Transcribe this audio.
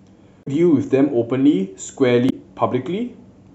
deal with them openly squarely publicly